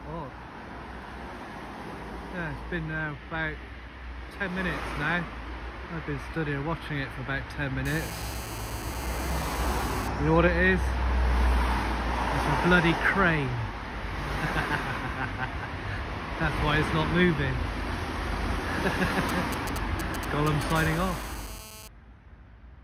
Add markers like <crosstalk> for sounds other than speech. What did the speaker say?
Oh. Yeah, it's been uh, about 10 minutes now. I've been studying watching it for about 10 minutes. You know what it is? It's a bloody crane. <laughs> That's why it's not moving. <laughs> Gollum signing off.